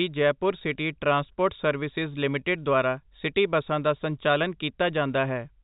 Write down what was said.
Jaipur city transport services limited ਦੁਆਰਾ city ਬੱਸਾਂ ਦਾ ਸੰਚਾਲਨ ਕੀਤਾ ਜਾਂਦਾ ਹੈ।